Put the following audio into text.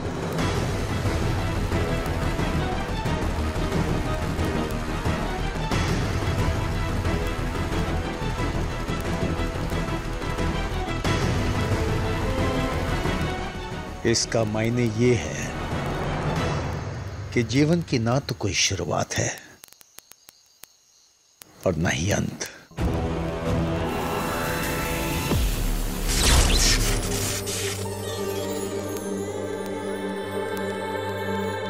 इसका मायने ये है कि जीवन की ना तो कोई शुरुआत है और ना ही अंत